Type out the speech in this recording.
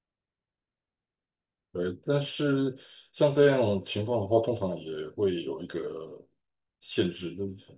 对，但是像这样的情况的话，通常也会有一个限制，就是